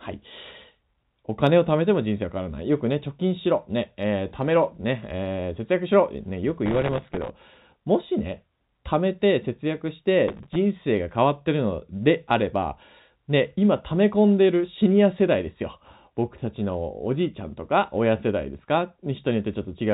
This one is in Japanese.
はい。お金を貯めても人生は変わらない。よくね、貯金しろ、ね、えー、貯めろ、ね、えー、節約しろ、ね、よく言われますけど、もしね、貯めて節約して人生が変わってるのであれば、ね、今貯め込んでるシニア世代ですよ。僕たちのおじいちゃんとか親世代ですか人によってちょっと違